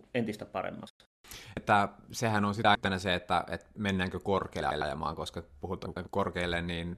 entistä paremmassa. Että sehän on sitten aina se, että, että mennäänkö korkealle ajamaan, koska puhutaan kun korkealle, niin